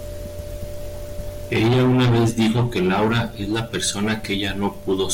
Ella una vez dijo que Laura es la persona que ella no pudo